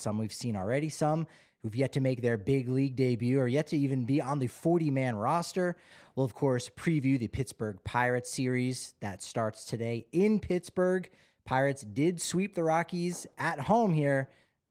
Some we've seen already, some who've yet to make their big league debut or yet to even be on the 40 man roster. We'll, of course, preview the Pittsburgh Pirates series that starts today in Pittsburgh. Pirates did sweep the Rockies at home here.